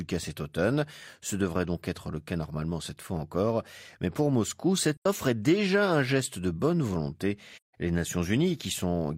le cas cet automne. Ce devrait donc être le cas normalement cette fois encore. Mais pour Moscou, cette offre est déjà un geste de bonne volonté. Les Nations Unies, qui sont